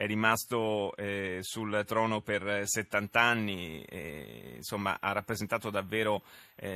rimasto eh, sul trono per 70 anni, e, insomma ha rappresentato davvero